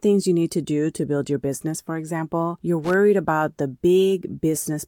things you need to do to build your business, for example. You're worried about the big business